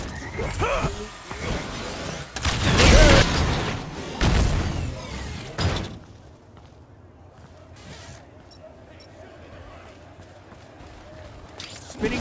Spinning